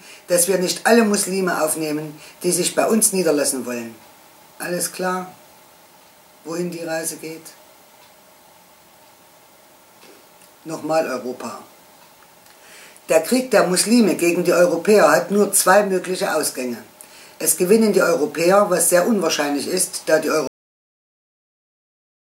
dass wir nicht alle Muslime aufnehmen, die sich bei uns niederlassen wollen. Alles klar, wohin die Reise geht? Nochmal Europa. Der Krieg der Muslime gegen die Europäer hat nur zwei mögliche Ausgänge. Es gewinnen die Europäer, was sehr unwahrscheinlich ist, da die Europäer